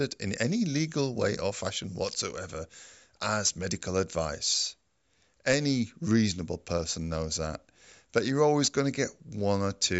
in any legal way or fashion whatsoever as medical advice. Any reasonable person knows that. But you're always going to get one or two,